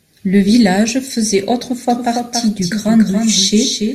Le village faisait autrefois partie du grand-duché